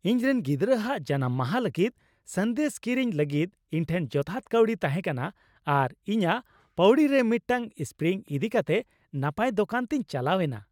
ᱤᱧᱨᱤᱱ ᱜᱤᱫᱽᱨᱟᱹ ᱦᱟᱜ ᱡᱟᱱᱟᱢ ᱢᱟᱦᱟ ᱞᱟᱹᱜᱤᱫ ᱥᱟᱸᱫᱮᱥ ᱠᱤᱨᱤᱧ ᱞᱟᱹᱜᱤᱫ ᱤᱧ ᱴᱷᱮᱱ ᱡᱚᱛᱷᱟᱛ ᱠᱟᱹᱣᱰᱤ ᱛᱟᱦᱮᱸ ᱠᱟᱱᱟ ᱟᱨ ᱤᱧᱟᱹᱜ ᱯᱟᱹᱣᱲᱤ ᱨᱮ ᱢᱤᱫᱴᱟᱝ ᱥᱯᱨᱤᱝ ᱤᱫᱤ ᱠᱟᱛᱮ ᱱᱟᱯᱟᱭ ᱫᱳᱠᱟᱱ ᱛᱤᱧ ᱪᱟᱞᱟᱣ ᱮᱱᱟ ᱾